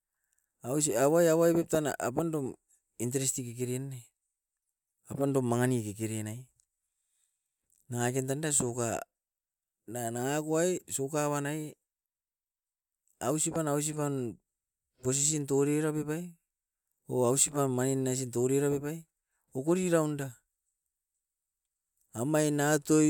Ausi, awai awai a pep tan apandu interesti kekeren ne, apandum manginip kekeren nai. Nangaken tanda soccer noa nanga gu-ai soccer wanai ausipan, ausipan position toriran pipai o ausipan maio naisin torira pepai okori raunda. Amain atoi,